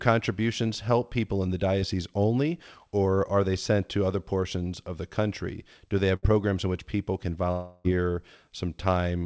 contributions help people in the diocese only, or are they sent to other portions of the country? Do they have programs in which people can volunteer some time,